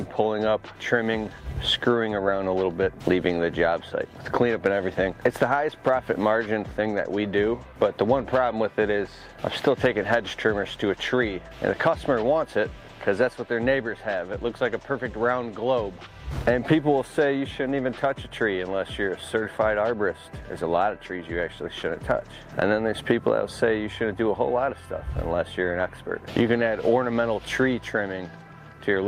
pulling up, trimming, screwing around a little bit, leaving the job site. It's cleanup and everything. It's the highest profit margin thing that we do, but the one problem with it is I'm still taking hedge trimmers to a tree and the customer wants it, because that's what their neighbors have. It looks like a perfect round globe. And people will say you shouldn't even touch a tree unless you're a certified arborist. There's a lot of trees you actually shouldn't touch. And then there's people that will say you shouldn't do a whole lot of stuff unless you're an expert. You can add ornamental tree trimming to your